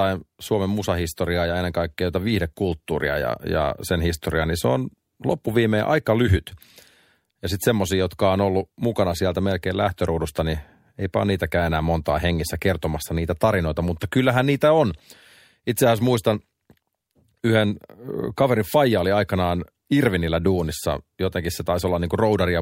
jotain Suomen musahistoriaa ja ennen kaikkea jotain viihdekulttuuria ja, ja sen historiaa, niin se on loppuviimeen aika lyhyt. Ja sitten semmoisia, jotka on ollut mukana sieltä melkein lähtöruudusta, niin Eipä ole niitäkään enää montaa hengissä kertomassa niitä tarinoita, mutta kyllähän niitä on. Itse asiassa muistan yhden kaverin faija oli aikanaan Irvinillä duunissa. Jotenkin se taisi olla niin kuin roudari ja